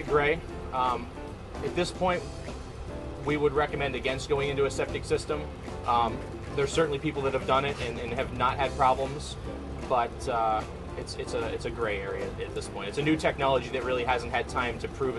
gray. Um, at this point, we would recommend against going into a septic system. Um, there's certainly people that have done it and, and have not had problems, but uh, it's it's a it's a gray area at this point. It's a new technology that really hasn't had time to prove